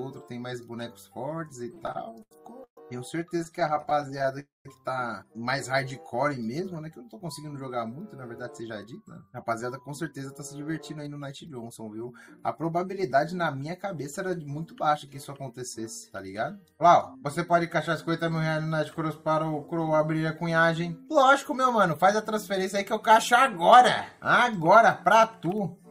outro tem mais bonecos fortes e tal. Ficou tenho certeza que a rapaziada que tá mais hardcore mesmo, né? Que eu não tô conseguindo jogar muito, na verdade, seja dito, né? rapaziada com certeza tá se divertindo aí no Night Johnson, viu? A probabilidade na minha cabeça era muito baixa que isso acontecesse, tá ligado? Lau, você pode encaixar 50 mil reais no Night Cross para o Crow abrir a cunhagem? Lógico, meu mano. Faz a transferência aí que eu caixo agora. Agora, pra tu.